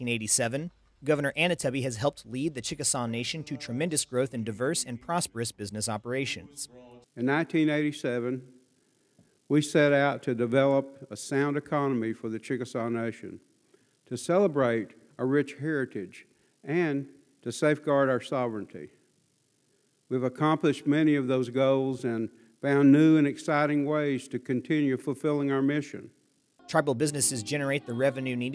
1987, Governor Anoatubby has helped lead the Chickasaw Nation to tremendous growth in diverse and prosperous business operations. In 1987, we set out to develop a sound economy for the Chickasaw Nation, to celebrate a rich heritage, and to safeguard our sovereignty. We've accomplished many of those goals and found new and exciting ways to continue fulfilling our mission. Tribal businesses generate the revenue needed